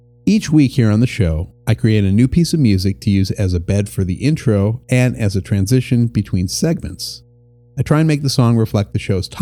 Each week here on the show, I create a new piece of music to use as a bed for the intro and as a transition between segments. I try and make the song reflect the show's